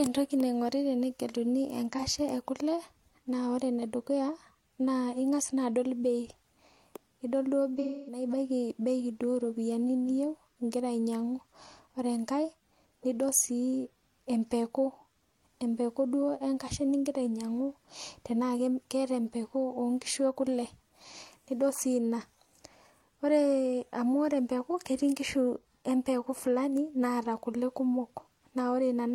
entoki nainguri tenegeluni enkashe na ingas adol bei nidol duo ibaki bei oropiyiani niyieu nmingira ainyangu ore enkae nidol empeku enkashe ningira aingoru taanaa empwku enkashe ekule nidol si ina ore naata kule kumok na